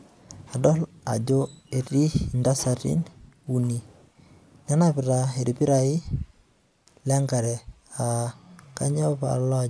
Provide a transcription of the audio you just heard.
adol ajo etii intasati uni nenapita irpirai lenkare aa kanyoo paalajo